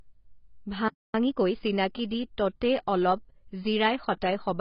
ভাঙি কৈ চিনাকী দি ততে অলপ জিৰাই শঁতাই